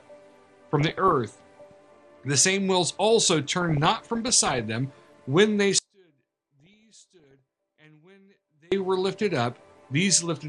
from the earth, the same wheels also turned not from beside them. When they were lifted up, these lifted